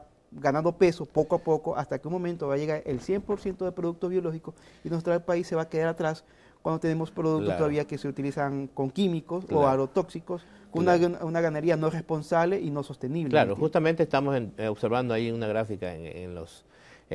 ganando peso poco a poco hasta que un momento va a llegar el 100% de producto biológico y nuestro país se va a quedar atrás cuando tenemos productos todavía que se utilizan con químicos o agrotóxicos una, una ganadería no responsable y no sostenible. Claro, justamente estamos eh, observando ahí una gráfica en, los eh,